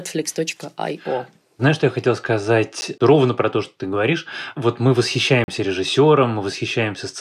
darknetflix.io. Знаешь, что я хотел сказать ровно про то, что ты говоришь? Вот мы восхищаемся режиссером, мы восхищаемся